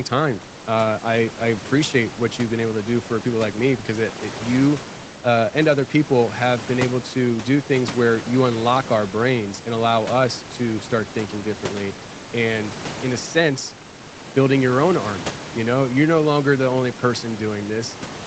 time. Uh, I I appreciate what you've been able to do for people like me because it, it you uh, and other people have been able to do things where you unlock our brains and allow us to start thinking differently and in a sense building your own army you know you're no longer the only person doing this